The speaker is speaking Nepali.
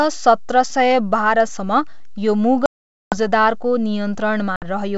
सत्र सय बाह्रसम्म यो मुगल फौजदारको नियन्त्रणमा रह्यो।